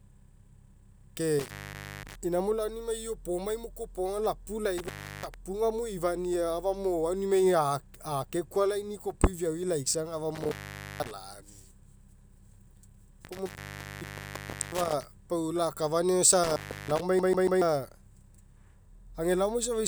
Ke namo lau aunimai iopomaimo kopoga aga lau apu laifania apugamo eifania afagamo aunimai gae a akekualani'i kopoga ifiao laisa aga afagamo alani moia. pau lakafania isa laomai aga age laomai safa